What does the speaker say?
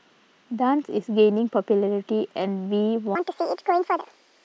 dance is gaining popularity and we want to see it growing further